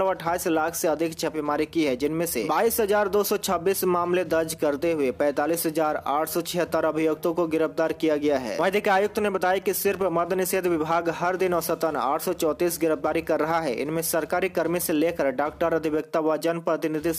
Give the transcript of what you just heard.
अट्ठाईस लाख से अधिक छापेमारी की है जिनमें से 22,226 मामले दर्ज करते हुए छिहत्तर अभियुक्तों को गिरफ्तार किया गया है के आयुक्त ने बताया की सिर्फ मद निषेध विभाग हर दिन औसतन आठ गिरफ्तारी कर रहा है इनमें सरकारी कर्मी ऐसी लेकर डॉक्टर अधिवक्ता व जनप्रतिनिधि ऐसी